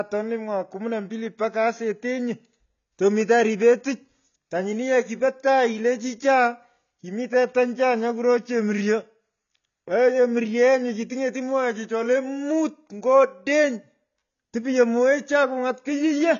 atoni le mwaka kumna mbili mbaka asetenyi tomitan ripe tich tanyini ye kipo tagh le chichaa. kimii tetanchaa nyo kuro chemuryo. Oe chemuryo yee nyu kiting’eti moghechi cholee mut ngo adeny. Tupyo moghechai kung’at. yiyoo.